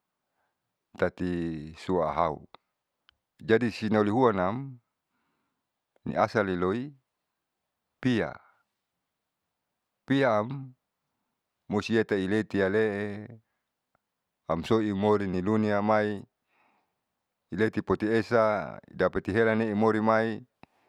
tati suahau. Jadi sinoli huanam niasaliloi pia pia am musiatailetiale'e amsorimoi luniamai iletipoti esa idapati iheran omori mai